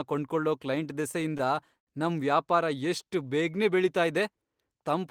ಕೊಂಡ್ಕೊಳೋ client ದೆಸೆಯಿಂದ ನಮ್ ವ್ಯಾಪಾರ ಎಷ್ಟ್ ಬೇಗ್ನೇ ಬೆಳೀತಾ ಇದೆ.. ತಂಪ್